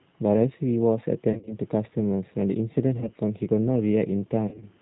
but as he was attending to customers when the incident happened he could not react in time